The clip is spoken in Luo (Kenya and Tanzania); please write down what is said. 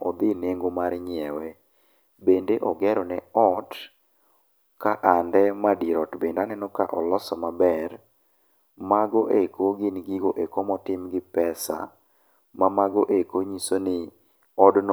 odhi nengo mar nyiewe. Bende ogero ne ot ma ka dier ot bende aneno ka olosone maber. Ma eko gin gik ma otim kod pesa ma mago eko nyiso ni odno